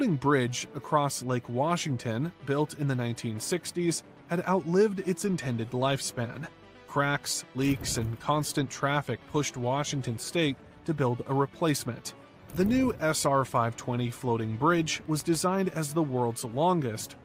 bridge across Lake Washington, built in the 1960s, had outlived its intended lifespan. Cracks, leaks, and constant traffic pushed Washington state to build a replacement. The new SR 520 floating bridge was designed as the world's longest,